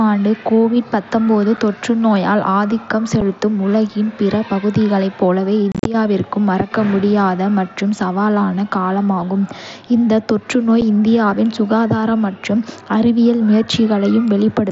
ஆண்டு, கோவிட்-19 தொற்றுநோயால் ஆதிக்கம் செலுத்தும் உலகின் பிற பகுதிகளைப் போலவே இந்தியாவிற்கும் மறக்க முடியாத மற்றும் சவாலான காலமாகும். இந்த தொற்றுநோய் இந்தியாவின் சுகாதார மற்றும் அறிவியல் முயற்சிகளையும்